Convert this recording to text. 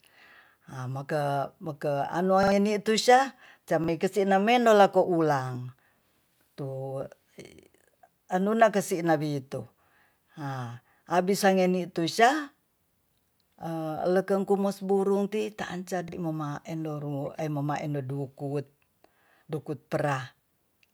a maka ano angenitusia jamekisinamenonako ulang tu anonakesi nabitu a abis nangeni tusia a lekeng ku mus burung titanca demoma endoru emoma endukut pera